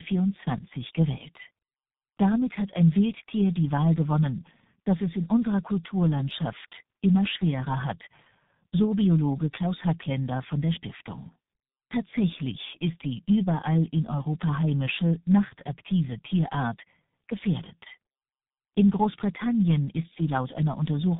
2024 gewählt. Damit hat ein Wildtier die Wahl gewonnen, dass es in unserer Kulturlandschaft immer schwerer hat, so Biologe Klaus Hackländer von der Stiftung. Tatsächlich ist die überall in Europa heimische nachtaktive Tierart gefährdet. In Großbritannien ist sie laut einer Untersuchung